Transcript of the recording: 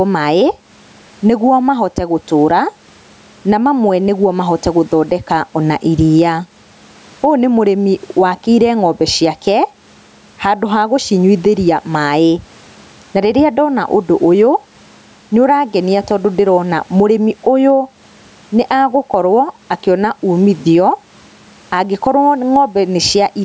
maĩ nĩguo mahote gũtũra na mamwe nĩguo mahote gũthondeka ona iria. Ũyũ nĩ mũrĩmi wakĩire ng'ombe ciake handũ hakũcinywithĩria maĩ. Na rĩrĩa ndona ũndũ ũyũ nĩ ũrangenia tondũ ndĩrona mũrĩmi ũyũ nĩ agũkorwo akĩona umithio angĩkorwo ng'ombe nĩ cia